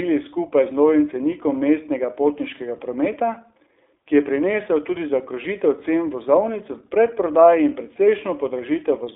skupaj z novim cenikom mestnega potniškega prometa, ki je prinesel tudi zaokrožitev cen vozovnic v predprodaji in precejšnjo podražitev